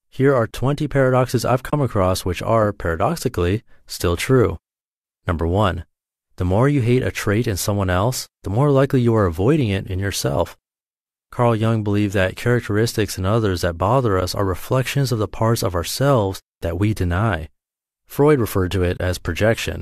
Here are 20 paradoxes I've come across which are, paradoxically, still true. Number one, the more you hate a trait in someone else, the more likely you are avoiding it in yourself. Carl Jung believed that characteristics in others that bother us are reflections of the parts of ourselves that we deny. Freud referred to it as projection.